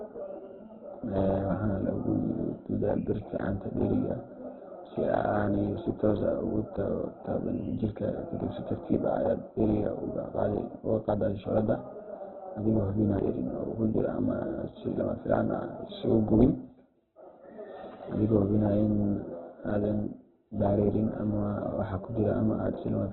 waxaana lagu duudaa birta gacanta dheriga, si aanay si toos ah ugu taaban jirkaaga. Kadib, si tartiib ah ayaad dheriga uga qaadaa shooladda, adigoo hubinaya in aadan dareerin waxa ku jira ama aad si lama